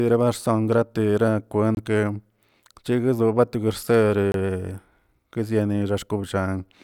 yidera barsongrat yera kwentkeꞌ chegozoꞌ bat rsere rkesiene xkob lla,